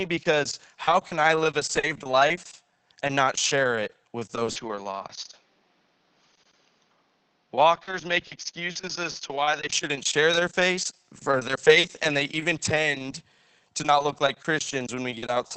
because how can I live a saved life and not share it with those who are lost? Walkers make excuses as to why they shouldn't share their face for their faith, and they even tend to not look like Christians when we get outside